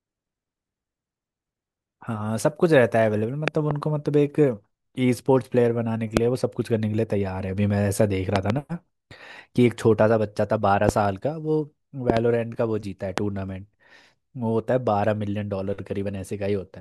हाँ सब कुछ रहता है अवेलेबल मतलब उनको मतलब एक ई स्पोर्ट्स प्लेयर बनाने के लिए वो सब कुछ करने के लिए तैयार है अभी मैं ऐसा देख रहा था ना कि एक छोटा सा बच्चा था बारह साल का वो वैलोरेंट का वो जीता है टूर्नामेंट वो होता है बारह मिलियन डॉलर करीबन ऐसे का ही होता